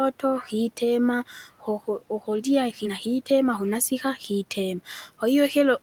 kitema, koku uku- ukulya nakitema, kunasika kiitema. Kwahiyo ikilo